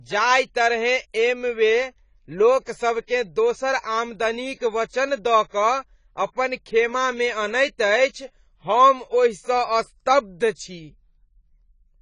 जाहि तरहेँ एमवे लोकसभकेँ दोसर आमदनीक वचन दऽ कऽ अपन खेमामे अनैत अछि, हम ओहिसँ स्तब्ध छी।